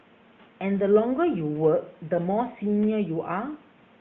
and the longer you work the more senior you are